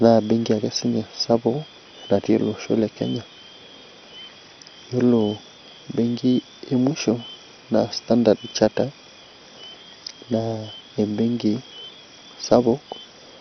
benkii ake sininye sapuk natii olosho. Le Kenya ore benki emusho naa standard charter naa ebenki sapuk